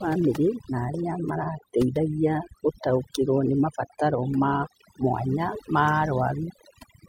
bamĩrĩ na arĩa maramateithagia gũtaũkĩrũo nĩ mabataro ma mwanya ma arũaru